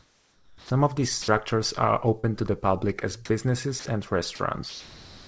Some of these structures are open to the public as businesses and restaurants.